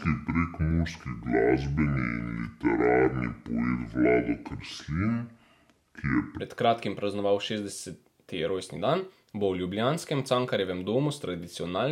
prekmurski glasbeni in literarni poet Vlado Kreslin, ki je pred kratkim praznoval šestdeseti rojstni dan, bo v ljubljanskem Cankarjevem domu s tradicionalnim